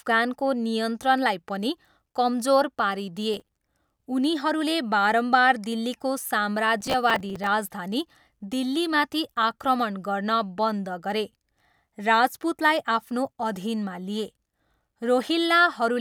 अफगानको नियन्त्रणलाई पनि कमजोर पारिदिए। उनीहरूले बारम्बार दिल्लीको साम्राज्यवादी राजधानी दिल्लीमाथि आक्रमण गर्न बन्द गरे। राजपूतलाई आफ्नो अधीनमा लिए। रोहिल्लाहरूले